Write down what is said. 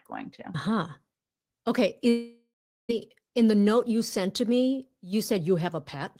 going to. Uh-huh. Okay. Is in the note you sent to me, you said you have a pet?